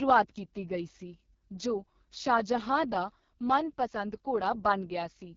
ਸ਼ੁਰੂਆਤ ਕੀਤੀ ਗਈ ਸੀ, ਜੋ ਸ਼ਾਹਜਹਾਂ ਦਾ ਮਨਪਸੰਦ ਘੋੜਾ ਬਣ ਗਿਆ ਸੀ,